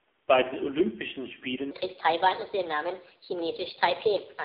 Bei den Olympischen Spielen tritt Taiwan unter dem Namen „Chinesisch Taipeh“ an.